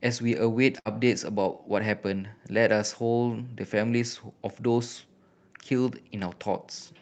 as we await updates about what happened let us hold the families who of those killed in our thoughts